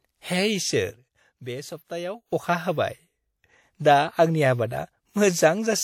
हे इसोर, बे सप्तायाव अखा हाबाय। दा आंनि आबादा मोजां